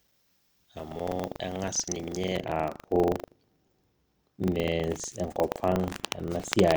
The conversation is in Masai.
amu engas ninye aaku meas enkop aang enasiai